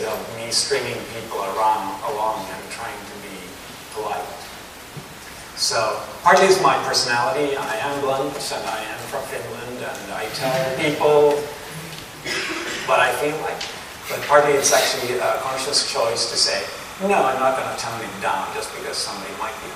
of me stringing people around along and trying to be polite. So partly it's my personality. I am blunt and I am from Finland and I tell people what I feel like. But partly it's actually a uh, conscious choice to say, no, I'm not going to tone it down just because somebody might be